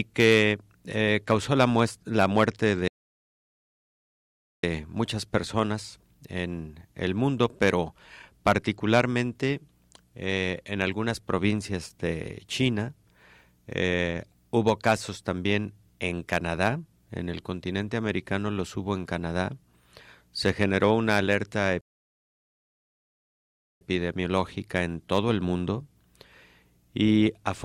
que eh, causó la muerte de muchas personas en el mundo, pero particularmente eh, en algunas provincias de China, eh, hubo casos también en Canadá, en el continente americano los hubo en Canadá, se generó una alerta epidemiológica en todo el mundo y